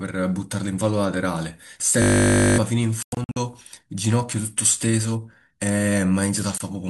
per buttarla in fallo laterale. Stendo fino in fondo, il ginocchio tutto steso, e mi ha iniziato a fare poco